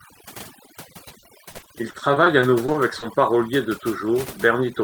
Il travaille à nouveau avec son parolier de toujours, Bernie